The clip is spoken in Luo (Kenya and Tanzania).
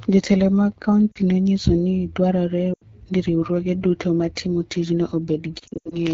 Jotelo mag kaonti nonyiso ni dwarore ni riwruoge duto matimo tijno obed gi ng�eyo